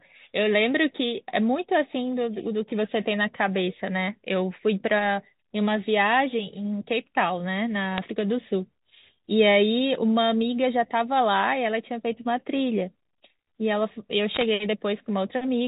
Eu lembro que é muito assim do, do que você tem na cabeça, né? Eu fui para uma viagem em Cape Town, né, na África do Sul. E aí uma amiga já estava lá e ela tinha feito uma trilha. E ela, eu cheguei depois com uma outra amiga